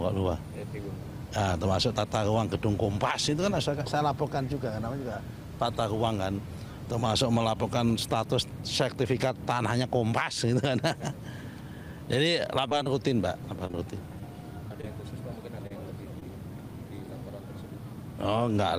Kak Lupa? Nah, termasuk tata ruang gedung Kompas itu kan saya, saya laporkan juga kan namanya juga tata ruang kan termasuk melaporkan status sertifikat tanahnya Kompas gitu kan. Jadi laporan rutin, Mbak, laporan rutin. Ada yang khusus Pak mungkin ada yang lebih di, di laporan tersebut? Oh, enggak